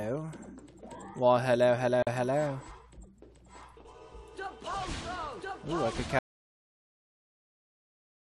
hello. Well, hello, hello, hello. Ooh, I could cast